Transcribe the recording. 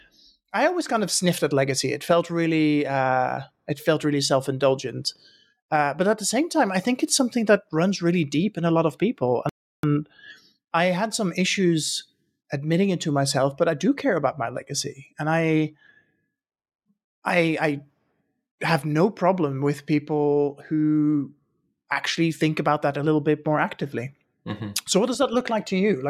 I always kind of sniffed at legacy. It felt really, uh, it felt really self indulgent. Uh, but at the same time, I think it's something that runs really deep in a lot of people. And I had some issues admitting it to myself, but I do care about my legacy. And I, I, I have no problem with people who actually think about that a little bit more actively. Mm-hmm. So what does that look like to you?